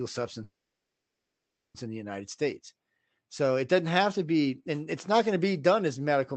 substance in the United States. So it doesn't have to be, and it's not going to be done as medical